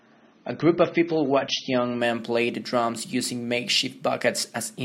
A group of people watch young men play the drums using makeshift buckets as